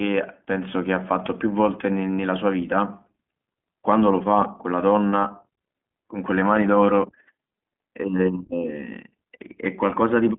che penso che ha fatto più volte ne- nella sua vita. Quando lo fa quella donna, con quelle mani d'oro, è, è- è qualcosa di